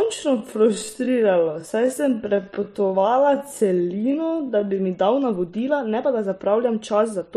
frustriralo, saj sem prepotovala celino, da bi mi dal navodila, ne pa da zapravljam čas za